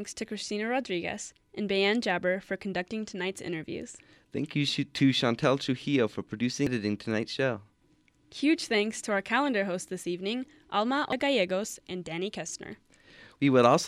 to Christina Rodriguez and Bayan Jabber for conducting tonight's interviews. Thank you to Chantel Trujillo for producing editing tonight's show. Huge thanks to our calendar hosts this evening, Alma Gallegos and Danny Kessner. We would also